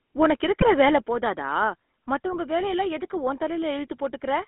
உனக்கு இருக்குற வேலை போதாதா, மத்தவங்க வேலையெல்லாம் எதுக்கு உன் தலையில இழுத்து போட்டுக்குற?